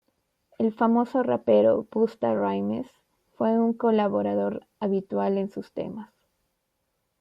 El famoso rapero Busta Rhymes fue un colaborador habitual en sus temas.